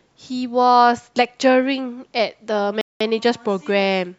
he was lecturing at the managers programme